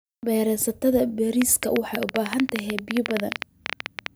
Beerista bariiska waxay u baahan tahay biyo badan.